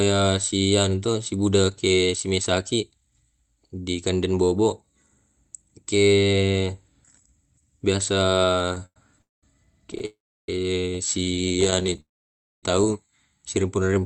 supaya si anu to si buda ke simesaki, dikanden bobo. Kie biasa ke sie ani tau si rumpuni